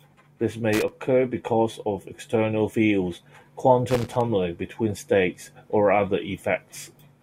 This may occur because of external fields, quantum tunnelling between states, or other effects.